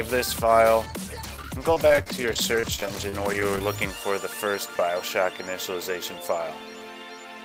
this file and go back to your search engine where you were looking for the first Bioshock initialization file.